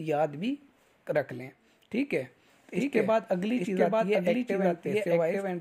याद भी रख लें ठीक है इसके बाद अगली चीज़ आती है एक्टिव एंड पैसे वाइज